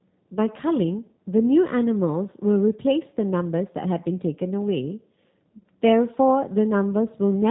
by culling the new animals will replace the numbers that have been taken away therefore the numbers will